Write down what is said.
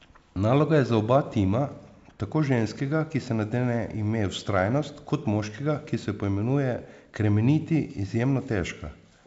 Naloga je za oba tima, tako ženskega, ki si nadene ime Vztrajnost, kot moškega, ki se poimenuje Kremeniti, izjemno težka.